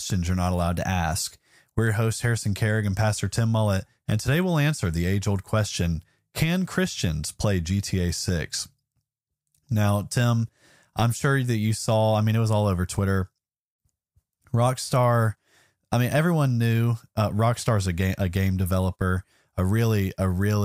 questions you're not allowed to ask. We're your hosts, Harrison Carrig and Pastor Tim Mullett, and today we'll answer the age old question Can Christians play GTA 6? Now, Tim, I'm sure that you saw, I mean, it was all over Twitter. Rockstar, I mean, everyone knew uh, Rockstar's a, ga- a game developer, a really, a really